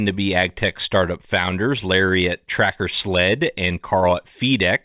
to be AgTech startup founders, Larry at Tracker Sled and Carl at FeedEx.